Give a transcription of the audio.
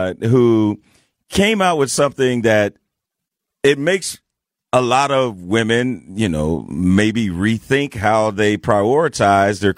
who came out with something that it makes a lot of women, you know, maybe rethink how they prioritize their